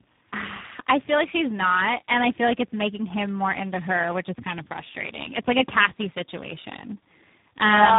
I feel like she's not, and I feel like it's making him more into her, which is kind of frustrating. It's like a Cassie situation. Um,